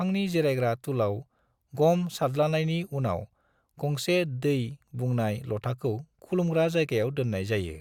दंफांनि जिरायग्रा तुलाव ग'म सारद्लानायनि उनाव, गंसे दै बुंनाय ल'थाखौ खुलुमग्रा जायगायाव दोननाय जायो ।